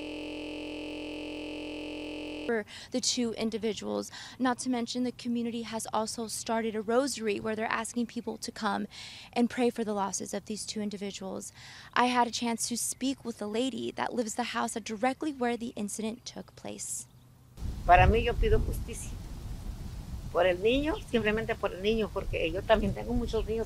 pictures remember the two individuals. Not to mention, the community has also started a rosary where they're asking people to come and pray for the losses of these two individuals. I had a chance to speak with the lady lady that lives the house directly where the incident took place. Para mí yo pido justicia. Por el niño, simplemente por el niño, porque yo también tengo muchos niños